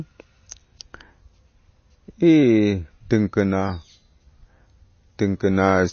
y tinkänaj, tinkänaj